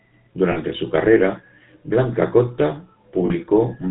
Durante su carrera, Blanca Cotta publicó